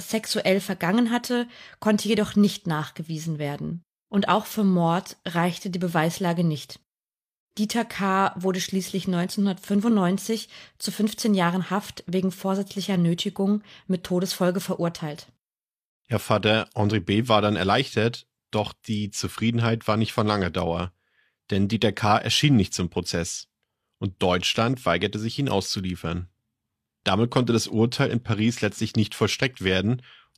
sexuell vergangen hatte, konnte jedoch nicht nachgewiesen werden. Und auch für Mord reichte die Beweislage nicht. Dieter K. wurde schließlich 1995 zu 15 Jahren Haft wegen vorsätzlicher Nötigung mit Todesfolge verurteilt. Ja, Vater André B. war dann erleichtert, doch die Zufriedenheit war nicht von langer Dauer, denn Dieter K. erschien nicht zum Prozess und Deutschland weigerte sich, ihn auszuliefern. Damit konnte das Urteil in Paris letztlich nicht vollstreckt werden